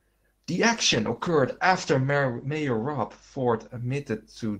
The action occurred after Mayor Rob Ford admitted to